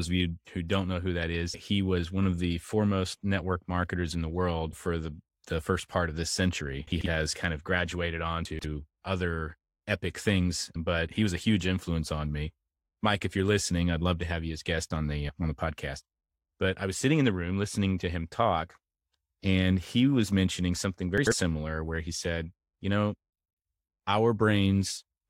of you who don't know who that is, he was one of the foremost network marketers in the world for the the first part of this century. He has kind of graduated on to other epic things, but he was a huge influence on me. Mike, if you're listening, I'd love to have you as guest on the on the podcast. But I was sitting in the room listening to him talk, and he was mentioning something very similar where he said, you know, our brains